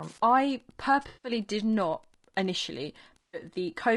I purposefully did not initially put the COVID